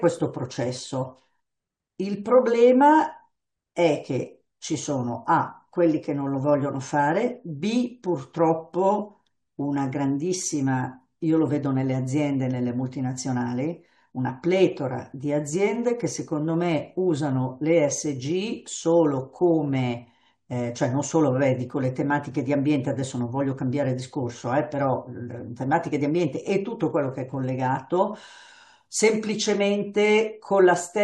questo processo. Il problema è che ci sono A, quelli che non lo vogliono fare, B, purtroppo una grandissima, io lo vedo nelle aziende, nelle multinazionali, una pletora di aziende che secondo me usano le ESG solo come eh, cioè non solo, vabbè, dico le tematiche di ambiente, adesso non voglio cambiare discorso, eh, però le tematiche di ambiente e tutto quello che è collegato, semplicemente con la